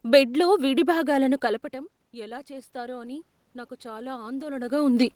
బెడ్లో విడిభాగాలను కలపటం ఎలా చేస్తారో అని నాకు చాలా ఆందోళనగా ఉంది.